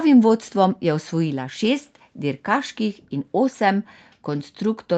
vodstvom je osvojila šest dirkaških in osem konstruktorskih